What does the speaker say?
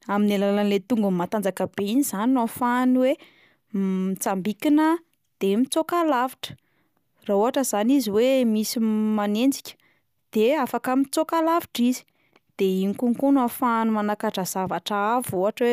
amin'ny alalan'ilay tongony matanjaka be iny zany no ahafahany hoe m- mitsambikina de mitsoaka lavitra, raha ohatra zany izy hoe misy m- manenjika de afaka mitsoaka lavitra izy, de iny konko no ahafahany manakatra zavatra avo ohatra hoe